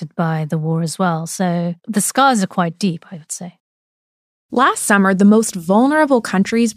by the war as well. So the scars are quite deep, I would say. Last summer, the most vulnerable countries